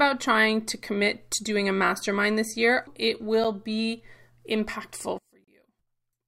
about trying to commit to doing a mastermind this year. It will be impactful for you.